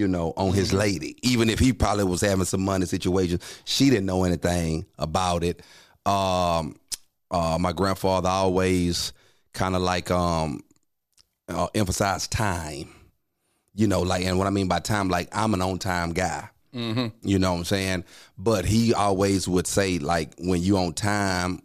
know, on his mm-hmm. lady. Even if he probably was having some money situation, she didn't know anything about it. Um, uh, my grandfather always kind of like um, uh, emphasized time. You know, like, and what I mean by time, like, I'm an on time guy. Mm-hmm. You know what I'm saying? But he always would say, like, when you on time,